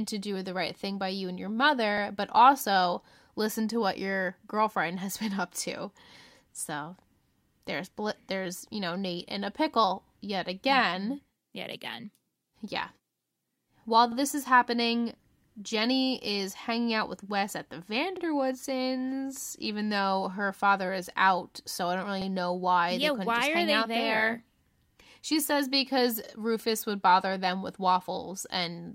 to do the right thing by you and your mother, but also listen to what your girlfriend has been up to. So there's bl- there's you know Nate in a pickle yet mm-hmm. again. Yet again. Yeah. While this is happening, Jenny is hanging out with Wes at the van der Woodsens, even though her father is out. So I don't really know why. Yeah, why are they there? there? She says because Rufus would bother them with waffles and,